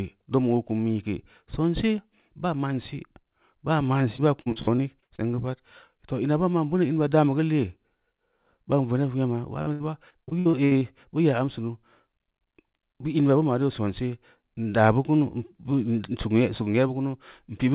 deru oo kum nyil kee, sensel, baa man si baa man si, baa beu in bira dan bu geu lee, bin veneb nyena baa veneba bu yoo ehh, bu yaa am sunu in bira bu ma’ yoo sonse, ndaa bu kunu, suk n nye’ bu kunu, n pī’ bu